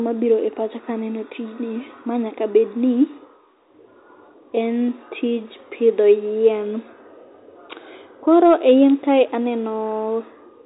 mabiro e pacha kaneno tijni, ma nyaka bedni en tij pidho yien. Koro e yien kae aneno